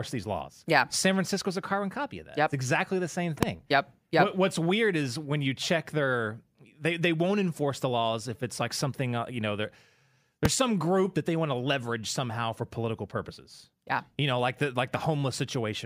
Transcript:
these laws. Yeah. San Francisco's a carbon copy of that. Yep. It's exactly the same thing. Yep. Yep. What, what's weird is when you check their, they, they won't enforce the laws if it's like something, uh, you know, they're, there's some group that they want to leverage somehow for political purposes. Yeah. You know, like the like the homeless situation